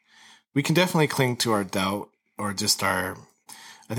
we can definitely cling to our doubt or just our I